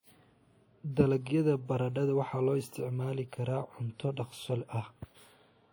Dalagyada baradhada waxaa loo isticmaali karaa cunto dhaqso ah.